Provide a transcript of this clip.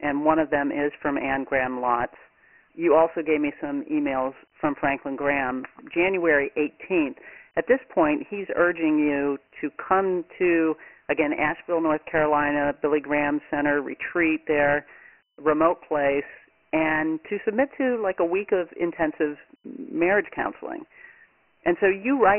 and one of them is from Anne Graham Lotz. You also gave me some emails from Franklin Graham, January 18th. At this point, he's urging you to come to, again, Asheville, North Carolina, Billy Graham Center retreat there, remote place, and to submit to like a week of intensive marriage counseling. And so you write